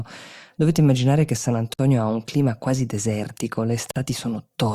Dovete immaginare che San Antonio ha un clima quasi desertico, le estati sono